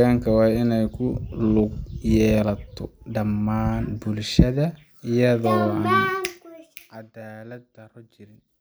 deegaanka waa in ay ku lug yeelato dhammaan bulshada iyada oo aan caddaalad-darro jirin.